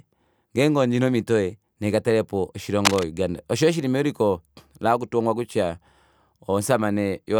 ngenge ondina omito nandi katalelepo oshilongo uganda osho shili mewiliko lomushamane yoweri